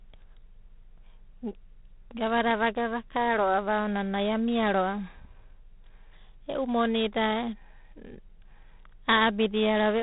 gavada vagava akaro'a aonanai amia ro'ava e'u monida a'abidia e'u